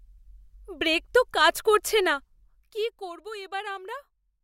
Break তো কাজ করছে না। কী করবো এবার আমরা?